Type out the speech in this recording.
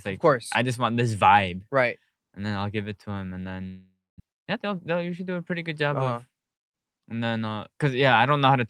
like, of course, I just want this vibe, right? And then I'll give it to him, and then yeah, they'll they'll usually do a pretty good job uh-huh. of, and then uh, cause yeah, I don't know how to